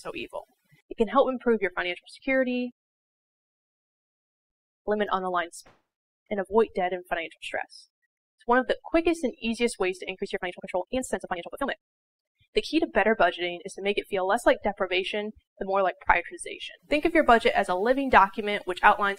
so evil. It can help improve your financial security, limit unaligned and avoid debt and financial stress. It's one of the quickest and easiest ways to increase your financial control and sense of financial fulfillment. The key to better budgeting is to make it feel less like deprivation the more like prioritization. Think of your budget as a living document which outlines